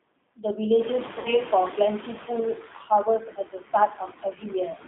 the villagers pray for plentiful harvest at the start of every year